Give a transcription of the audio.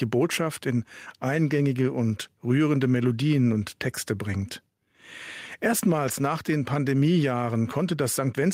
Botschaft in eingängige und rührende Melodien und Texte bringt. Erstmals nach den Pandemiejahren konnte das St.